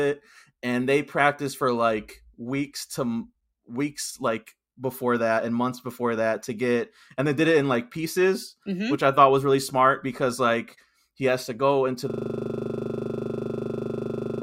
it and they practice for like weeks to weeks like before that and months before that to get and they did it in like pieces mm-hmm. which i thought was really smart because like he has to go into they